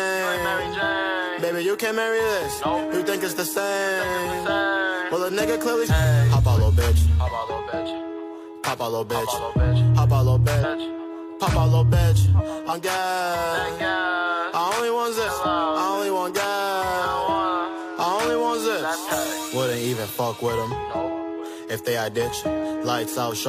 You ain't Mary Jane. Baby, you can't marry this. Nope. You think it's the same. It's the same. Well, a nigga clearly Hey. Hop out, little bitch. Hop out, little bitch. Hop out, little bitch. Hop out, little bitch. bitch. Pop out, little bitch. I want gas. I only want zips. I only want gas. I only want zips. Wouldn't even fuck with them. If they ideally bitch. Lights out,